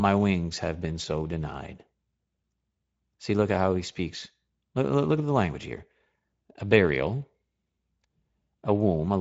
my wings have been so denied. See, look at how he speaks. Look at the language here a burial, a womb, a